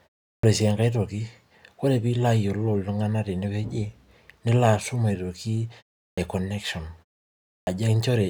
Ore peyie ilo ayiolou iltunganak tene wueji nilo atum aikoneksion